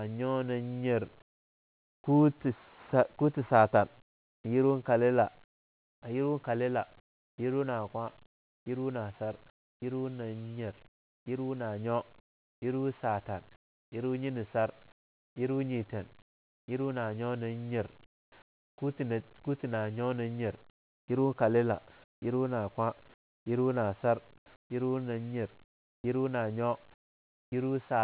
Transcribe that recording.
nahanyo nanyar, kuta satan yerwa kalela, yerwa kalela yerwa nakwa, yerwa nasar, yerwa nanyar, yerwa nanyo, yerwa satan yerwa nyenasar, yerwa nyethan, yerwa nanyo nanyar kuta nanyo nanyar, yerwan kalela, yerwa nakwa, yerwa nasar, yerwa nanyar, yerwa nanyo, yerwa